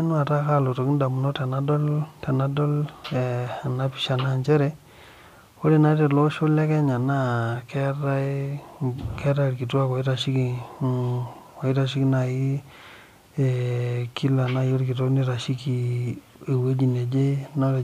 ataa kalotoki edamunot tenadol ena pisha naa njere naa tele Osho lee Kenya naa keetae irkituak oitasheki naaji kila naaji orkitok naitasheki ewueji neje matejo